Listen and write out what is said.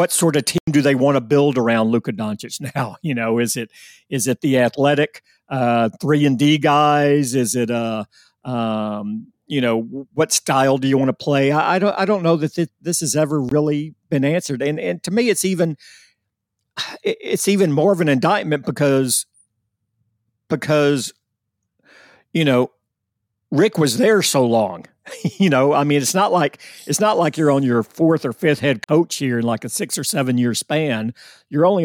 sort of team do they want to build around Luka Doncic now? You know, is it is it the athletic uh, three and D guys? Is it a uh, um, you know what style do you want to play? I, I don't I don't know that th- this has ever really been answered, and and to me, it's even it's even more of an indictment because because you know Rick was there so long you know, I mean, it's not like it's not like you're on your fourth or fifth head coach here in like a six or seven year span. You're only